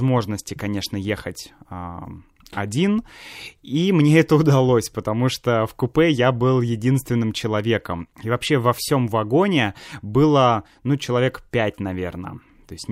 возможности, конечно, ехать э, один. И мне это удалось, потому что в купе я был единственным человеком. И вообще во всем вагоне было, ну, человек пять, наверное. То есть